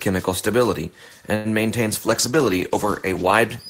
chemical stability and maintains flexibility over a wide